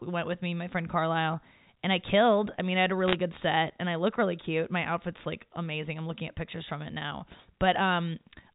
went with me. My friend Carlisle and I killed. I mean, I had a really good set and I look really cute. My outfit's like amazing. I'm looking at pictures from it now. But um